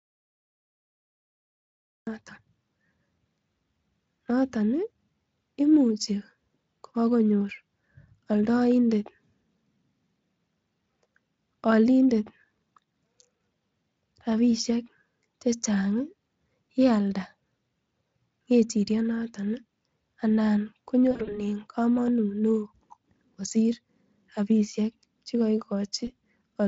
kechirionoton noton ii imuchi kobokonyor oldoindet, olindet rapisiek chechang yealda kechirionoton anan konyorunen komonut neo kosir rapisiek chekoikochi